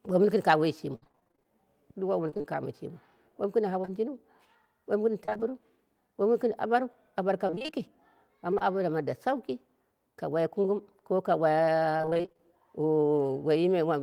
Woi mɨn gɨn kame woiji shimin ɗuwai woi mɨn gɨn kame shimiu, woi mɨn gɨn hawan jiniu woi mɨn taipotru. woi migɨn awatru awat kam yiki amma aɓat mani kam da sauki ka wai kungngum ko kar wai woi woiyii me am